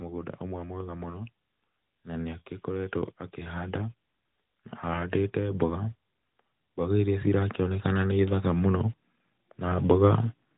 mũgũnda ũmwe mwega mũno, na nĩakoretwo akĩhanda, na ahandĩte mboga, mboga iria cirakĩoneka nĩ thaka mũno, na mboga